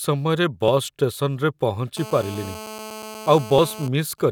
ସମୟରେ ବସ୍ ଷ୍ଟେସନ୍‌ରେ ପହଞ୍ଚି ପାରିଲିନି ଆଉ ବସ୍ ମିସ୍